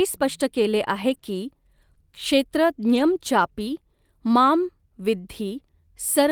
स्पष्ट केले आहे की क्षेत्र ज्ञं चापि मां विद्धि सर्व